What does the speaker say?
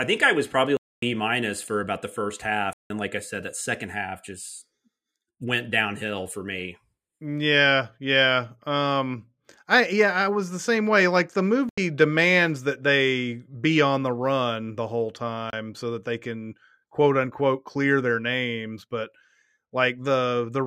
I think I was probably B minus for about the first half, then like I said, that second half just went downhill for me. Yeah, yeah. Um, I yeah, I was the same way. Like the movie demands that they be on the run the whole time so that they can quote unquote clear their names, but like the the